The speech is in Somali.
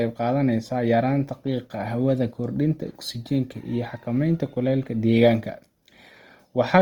qayb qaadanaysaa yaraynta qiiqa hawada, kordhinta oksijiinta, iyo xakameynta kulaylka deegaanka. Waxaa